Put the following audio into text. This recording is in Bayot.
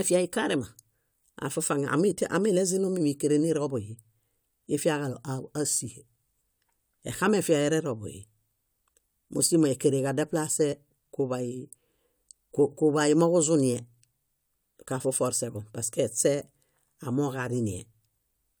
nefiai karema, aafafaŋi amitia amilezĩlõ mími íkereniroḃuhi. Ifiaġaɭo aab ásihe. Examefiai ereroḃuhi. Mósimo ékerẽġadeplasee kuḃay kuḃayumoġuzunie, kafoforseġom paske eśee amooġarinie